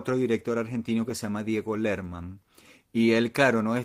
otro director argentino que se llama Diego Lerman. Y él, claro, no es